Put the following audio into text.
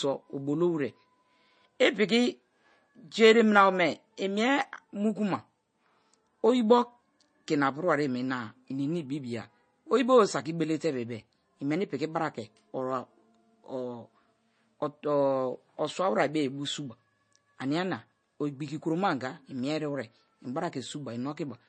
so obolowere piki ja ereme minawome i mie mukuma oyibo ke ina piri wariyeme inina ibibiya oyibobe saki̱ be̱le̱te bebe-e meni pi̱ki̱ bara ke̱ o swawe̱bo̱ye̱ bu̱ suba ania-nia o igbiki kuro mari anga imie eriwere ibara ke̱ su̱ba̱ inokiba.